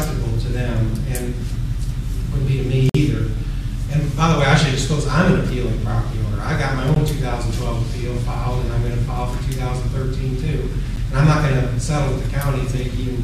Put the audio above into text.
acceptable to them and wouldn't be to me either. And by the way, I should disclose I'm an appealing property owner. I got my own 2012 appeal filed, and I'm going to file for 2013 too. And I'm not going to settle with the county if they even